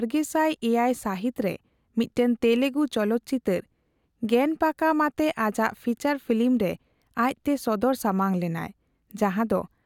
ᱵᱟᱨᱜᱮᱥᱟᱭ ᱮᱭᱟᱭ ᱥᱟᱹᱦᱤᱛ ᱨᱮ ᱢᱤᱫᱴᱟᱝ ᱛᱮᱞᱮᱜᱩ ᱪᱚᱞᱚᱛ ᱪᱤᱛᱟᱹᱨ ᱜᱮᱱᱯᱟᱠᱟᱢ ᱟᱛᱮ ᱟᱡᱟᱜ ᱯᱷᱤᱪᱟᱨ ᱯᱷᱤᱞᱤᱢ ᱨᱮ ᱟᱡᱽᱛᱮ ᱥᱚᱫᱚᱨ ᱥᱟᱢᱟᱝ ᱞᱮᱱᱟᱭ, ᱡᱟᱦᱟᱸᱫᱚ